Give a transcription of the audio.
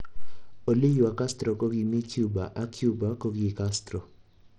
Oliywa Castro kokimi Cuba ak Cuba koki Castro.